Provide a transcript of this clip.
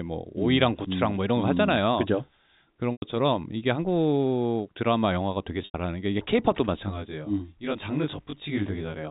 뭐 음, 오이랑 고추랑 음. 뭐 이런 거 음. 하잖아요. 음. 그죠? 그런 것처럼 이게 한국 드라마 영화가 되게 잘하는 게 이게 케이팝도 마찬가지예요. 음. 이런 장르 접붙이기를 되게 잘해요.